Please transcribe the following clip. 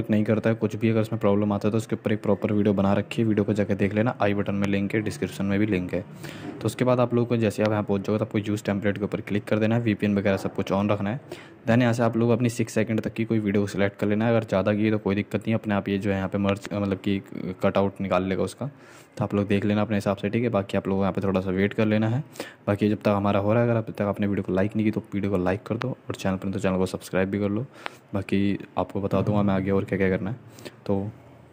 नहीं करता है कुछ भी अगर उसमें प्रॉब्लम आता है तो उसके ऊपर एक प्रॉपर वीडियो बना रखी है वीडियो को जाकर देख लेना आई बटन में लिंक है डिस्क्रिप्शन में भी लिंक है तो उसके बाद आप लोग को जैसे आप यहाँ पहुँच जाओगे तो आपको यूज़ टेम्पलेट के ऊपर क्लिक कर देना है वी वगैरह सब कुछ ऑन रखना है दैन यहाँ से आप लोग अपनी सिक्स सेकंड तक की कोई वीडियो सेलेक्ट कर लेना है अगर ज़्यादा की तो कोई दिक्कत नहीं अपने आप ये जो है यहाँ पे मर्च मतलब कि कटआउट निकाल लेगा उसका तो आप लोग देख लेना अपने हिसाब से ठीक है बाकी आप लोग यहाँ पर थोड़ा सा वेट कर लेना है बाकी जब तक हमारा हो रहा है अगर अब तक आपने वीडियो को लाइक नहीं की तो वीडियो को लाइक कर दो और चैनल पर तो चैनल को सब्सक्राइब भी कर लो बाकी आपको बता दूंगा मैं आगे और क्या क्या करना है तो